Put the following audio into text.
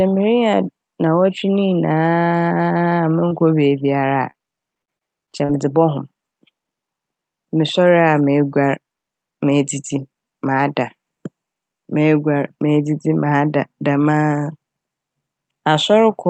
mirinya nn- naawɔtwe ne nyinaa a monnkɔ beebiara a nkyɛ medze bɔ hom. Mosoɛr a meguar medzidzi mada meguar medzidzi mada dɛm aa. Asɔr kɔ